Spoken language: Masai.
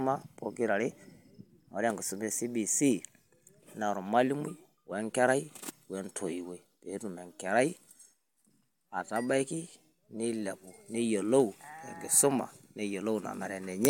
pokira are, ore enkisuma e cbc enkerai, ormalimui, we ntoiwuoi. pee etum enkerai, atabaiki nilipu, enkisuma neyiolou